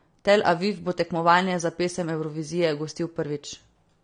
Tel Aviv bo tekmovanje za pesem Evrovizije gostil prvič.